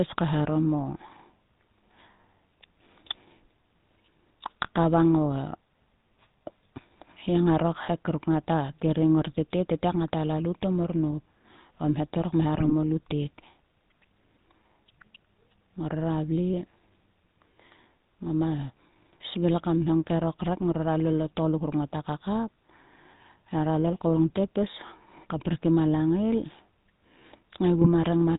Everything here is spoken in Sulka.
pis kalharom o. Kakavango. o hi ngaro khek ruk ngata kering ngor tete. Tete ngata lalout to mor nop o mheto kmeharom o lutek. Ngrora vle. ngoma svil kam nhong kero krek. Ngrora lol kero tgoluk ruk ngota kakap. Hera lol koul ngte pis ka prik kim a langail kngaigu ma rengmat